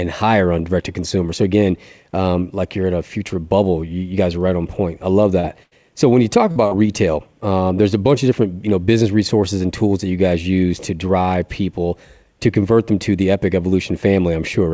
and higher on direct to consumer. So again, um, like you're in a future bubble, you, you, guys are right on point. I love that. So when you talk about retail, um, there's a bunch of different you know business resources and tools that you guys use to drive people to convert them to the Epic Evolution family. I'm sure,